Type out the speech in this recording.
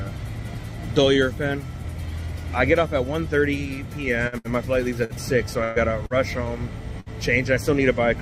Doyer fan. I get off at 1.30 p.m. and my flight leaves at 6, so I gotta rush home, change. I still need to buy a